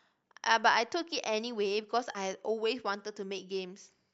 but I took it anyway because I had always wanted to make games